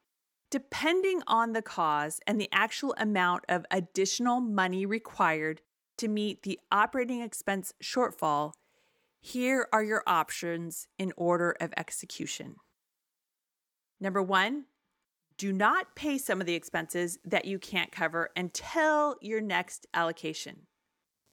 Depending on the cause and the actual amount of additional money required to meet the operating expense shortfall, here are your options in order of execution. Number one, do not pay some of the expenses that you can't cover until your next allocation.